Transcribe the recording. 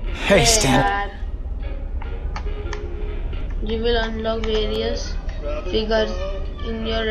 hey Stan you will unlock various figures in your